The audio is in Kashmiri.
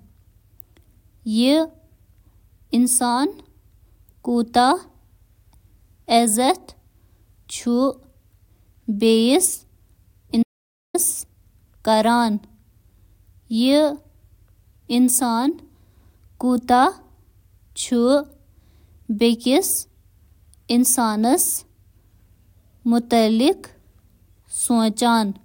سمجھٕنۍ چھ ضروری۔